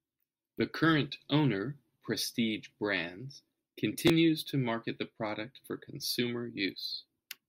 The current owner, Prestige Brands, continues to market the product for consumer use.